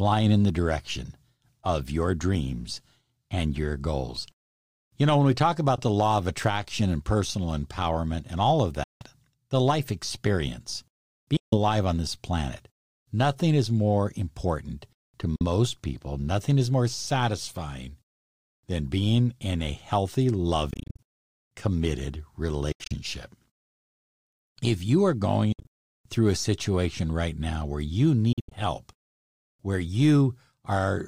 flying in the direction of your dreams and your goals. You know, when we talk about the law of attraction and personal empowerment and all of that, the life experience, being alive on this planet, nothing is more important to most people. Nothing is more satisfying than being in a healthy, loving, committed relationship. If you are going through a situation right now where you need help, where you are